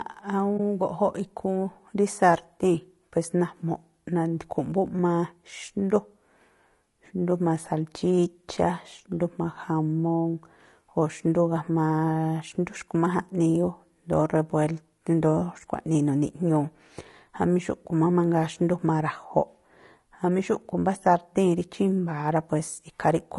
awúún goꞌjóꞌ ikhúún, rí sartíi̱n, pues najmu̱ꞌ na̱khu̱mbúꞌmaa xndú, xndú jma̱a salchíchá, xndú jma̱a jamón, o̱ xndú ga̱jma̱a xndú xkui̱ má jaꞌnii ú. I̱ndóó, i̱ndóó xkua̱ꞌnii na̱niꞌjñuu, jamí xúꞌkhui̱ má mangaa xndú jma̱a ra̱jo̱ꞌ. Jamí xúꞌkhui̱ mbá sartíi̱n rí chímba̱a̱ rá, pues ikhaa ríꞌkhui̱